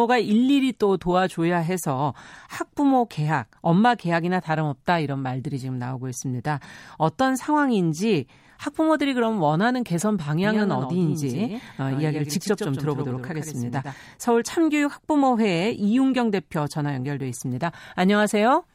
일일이 또 도와줘야 해서 학부모 개학, 엄마 개학이나 다름없다 이런 말들이 지금 나오고 있습니다. 어떤 상황인지 학부모들이 그럼 원하는 개선 방향은 어디인지 어, 이야기를 직접 좀 들어보도록 하겠습니다. 서울 참교육 학부모회 이윤경 대표 전화 연결돼 있습니다. 안녕하세요.